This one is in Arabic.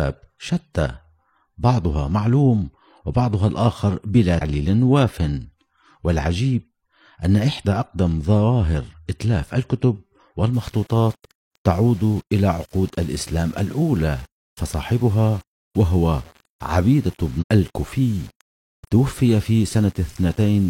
شتى، بعضها معلوم وبعضها الآخر بلا تعليل واف، والعجيب أن إحدى أقدم ظواهر إتلاف الكتب والمخطوطات تعود الى عقود الاسلام الاولى فصاحبها وهو عبيده بن الكوفي توفي في سنه